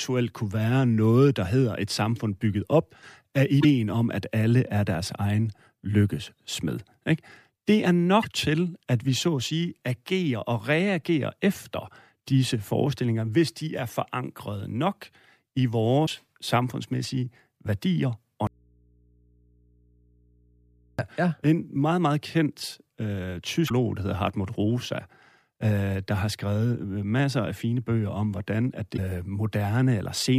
eventuelt kunne være noget, der hedder et samfund bygget op af ideen om, at alle er deres egen lykkesmed. Ikke? Det er nok til, at vi så at sige agerer og reagerer efter disse forestillinger, hvis de er forankret nok i vores samfundsmæssige værdier og Ja, ja. En meget, meget kendt øh, tysk sociolog, der hedder Hartmut Rosa, øh, der har skrevet øh, masser af fine bøger om, hvordan at øh, moderne eller